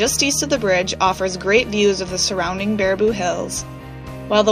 just east of the bridge offers great views of the surrounding Baraboo Hills, while the